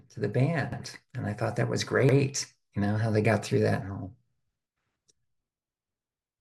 to the band. And I thought that was great, you know, how they got through that whole